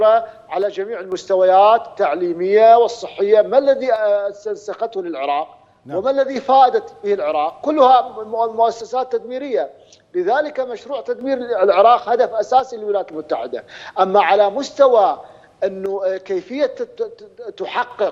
على جميع المستويات التعليميه والصحيه، ما الذي آه، استنسخته للعراق؟ نعم. وما الذي فادت به العراق كلها مؤسسات تدميرية لذلك مشروع تدمير العراق هدف أساسي للولايات المتحدة أما على مستوى أنه آه، كيفية تحقق